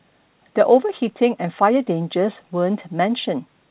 the overheating and fire dangers weren't mentioned